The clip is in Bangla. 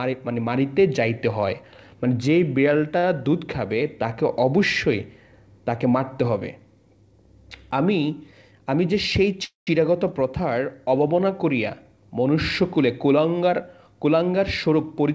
মারি মানে মারিতে যাইতে হয় মানে যে বিড়ালটা দুধ খাবে তাকে অবশ্যই তাকে মারতে হবে আমি আমি যে সেই চিরাগত প্রথার অবমাননা করিয়া মনুষ্যকুলে কুলাঙ্গার কুলাঙ্গার স্বরূপ